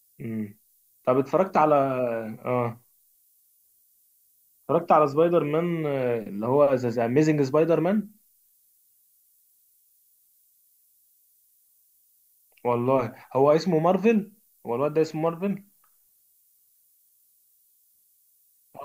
امم طب اتفرجت على اه اتفرجت على سبايدر مان آه، اللي هو ذا اميزنج سبايدر مان والله هو اسمه مارفل هو الواد ده اسمه مارفل